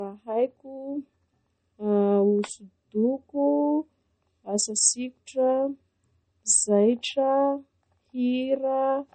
haiko: hosodoko, asa sikotra, zaitra, hira,